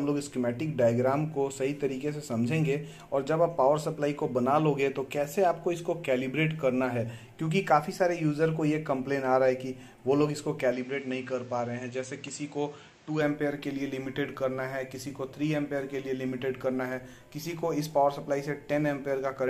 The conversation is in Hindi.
लोग स्कीमेटिक डायग्राम को सही तरीके से समझेंगे और जब आप पावर सप्लाई को बना लोगे तो कैसे आपको इसको कैलिब्रेट करना है क्योंकि काफ़ी सारे यूज़र को ये कंप्लेन आ रहा है कि वो लोग इसको कैलिब्रेट नहीं कर पा रहे हैं जैसे किसी को टू एम्पेयर के लिए लिमिटेड करना है किसी को थ्री एम्पेयर के लिए लिमिटेड करना है किसी को इस पावर सप्लाई से टेन एम्पेयर का